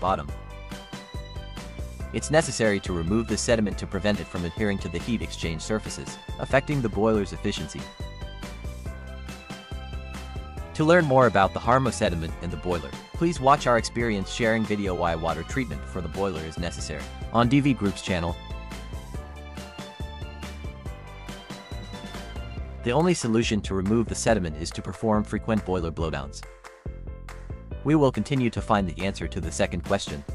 bottom. It's necessary to remove the sediment to prevent it from adhering to the heat exchange surfaces, affecting the boiler's efficiency. To learn more about the harm of sediment in the boiler, please watch our experience sharing video why water treatment for the boiler is necessary on DIVI Group's channel The only solution to remove the sediment is to perform frequent boiler blowdowns. We will continue to find the answer to the second question,